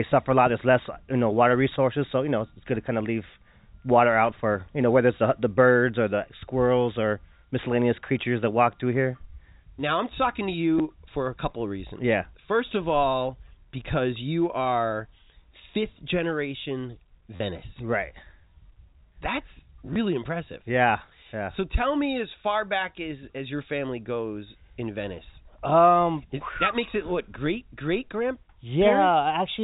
suffer a lot. There's less, you know, water resources, so you know it's good to kind of leave water out for you know whether it's the, the birds or the squirrels or miscellaneous creatures that walk through here. Now I'm talking to you for a couple of reasons. Yeah. First of all, because you are fifth generation Venice. Right. That's really impressive. Yeah. Yeah. So tell me as far back as as your family goes in Venice? Um, Is, that makes it what great great grand. Yeah, actually,